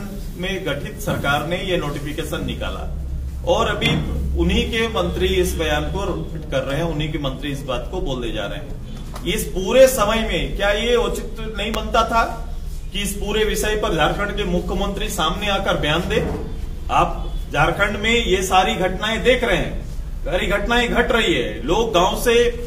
में गठित सरकार ने ये नोटिफिकेशन निकाला और अभी उन्हीं के मंत्री इस बयान को रिपीट कर रहे हैं उन्हीं के मंत्री इस बात को बोलने जा रहे हैं इस पूरे समय में क्या ये औचित्य नहीं बनता था कि इस पूरे विषय पर झारखंड के मुख्यमंत्री सामने आकर बयान दे आप झारखंड में ये सारी घटनाएं देख रहे हैं सारी घटनाएं घट रही है लोग गांव से